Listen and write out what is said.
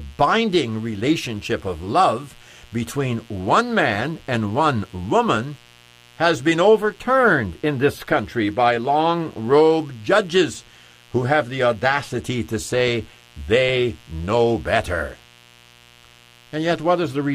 binding relationship of love between one man and one woman has been overturned in this country by long robed judges who have the audacity to say they know better. And yet, what is the